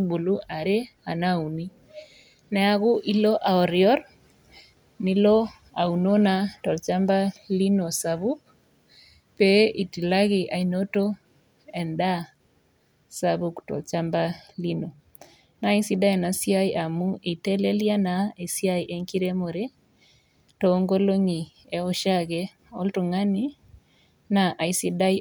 are anaa uni. Neeku ilo aworiwor, nilo aunu naa tolchamba lino sapuk pee itilaki ainoto endaa sapuk tolchamba lino. Nae sidai ena siai amu itelelia naa esiai enkiremore too nkolong'i e woshake oltung'ani naa aisidai